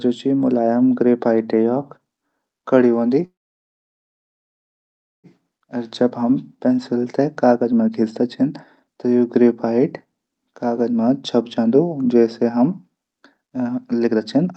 मुलायम graphite लकडी हूंदी ।जब हम पेंसिल थै कागज मा घिसदा छन। त यू गेर्फाइट त यू गेर्फाइट कागज मा छप जांदू। जैसे हम लिखदा छन।